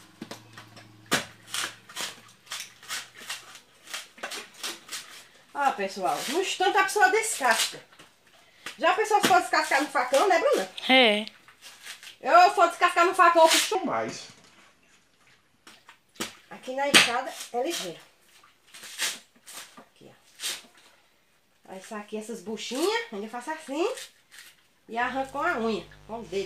Ó, pessoal, no instante a pessoa descasca. Já a pessoa pode descascar no facão, né, Bruna? É. Eu vou descascar no facão, eu puxo mais. Aqui na entrada é ligeiro. Vai aqui essas buchinhas, ainda faço assim. E arranco com a unha, com o dedo, ó.